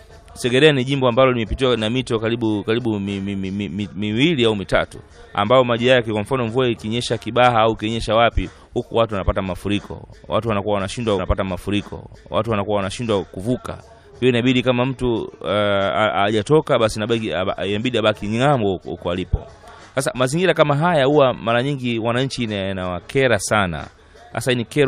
Segerea ni jimbo ambalo limepitiwa na mito karibu karibu mi, mi, mi, mi, mi, miwili au mitatu, ambayo maji yake, kwa mfano mvua ikinyesha Kibaha au ikinyesha wapi, huku watu wanapata mafuriko, watu wanakuwa wanashindwa kuvuka. Hiyo inabidi kama mtu uh, hajatoka uh, basi inabidi inabidi abaki ng'ambo huko alipo. Sasa mazingira kama haya huwa mara nyingi wananchi inawakera sana sasa ni kero